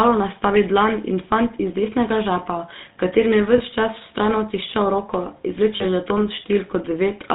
nastavi dlan in fant iz desnega žepa, v katerem je ves čas vztrajno tiščal roko, izvleče žeton s številko devet